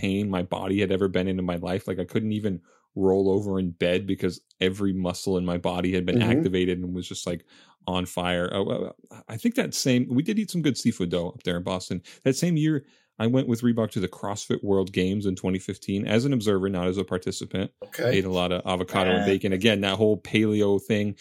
pain my body had ever been in in my life. Like I couldn't even roll over in bed because every muscle in my body had been mm-hmm. activated and was just like on fire. Oh, I think that same we did eat some good seafood though up there in Boston. That same year, I went with Reebok to the CrossFit World Games in 2015 as an observer, not as a participant. Okay. Ate a lot of avocado uh, and bacon. Again, that whole paleo thing.